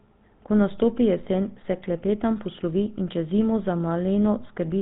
Ko nastopi jesen, se Klepetan poslovi in čez zimo za Maleno skrbi